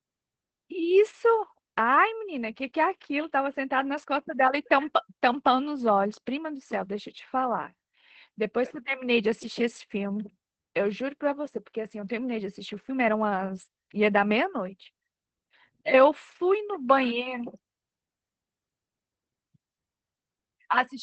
isso! Ai, menina, o que que é aquilo? Tava sentado nas costas dela e tampa- tampando os olhos. Prima do céu, deixa eu te falar. Depois que eu terminei de assistir esse filme, eu juro pra você, porque assim, eu terminei de assistir o filme, eram umas... ia dar meia-noite. Eu fui no banheiro assistir